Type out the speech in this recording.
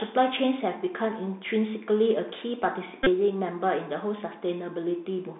supply chains have become intrinsically a key participating member in the whole sustainability